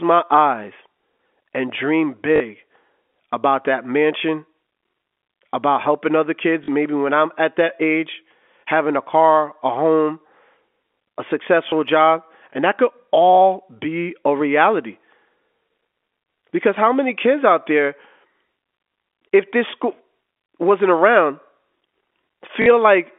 my eyes, and dream big about that mansion, about helping other kids, maybe when I'm at that age, having a car, a home, a successful job. And that could all be a reality. Because how many kids out there, if this school wasn't around, feel like